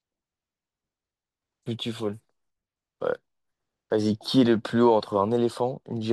Beautiful. Ouais. Vas-y, qui est le plus haut entre un éléphant, une